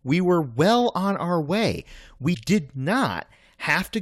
We were well on our way. We did not have to